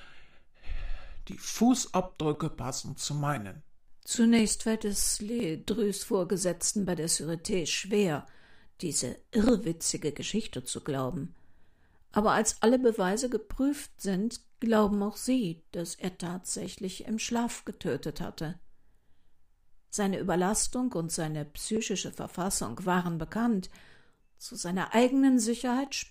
die Fußabdrücke passen zu meinen. Zunächst fällt es Ledrus Vorgesetzten bei der Sûreté schwer, diese irrwitzige Geschichte zu glauben. Aber als alle Beweise geprüft sind, glauben auch sie, dass er tatsächlich im Schlaf getötet hatte. Seine Überlastung und seine psychische Verfassung waren bekannt. Zu seiner eigenen Sicherheit